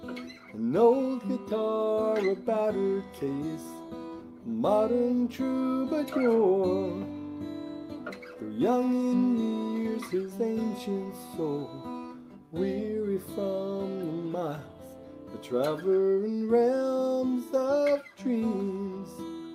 an old guitar, a battered case, a modern troubadour. Though young in years, his ancient soul, weary from the miles, a traveler in realms of dreams